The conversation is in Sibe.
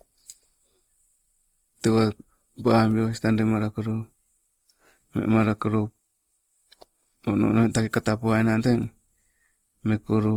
tewa pawii owas tademalakolo, wemalakolo ono ono, take kata poainang, teng, mekolo,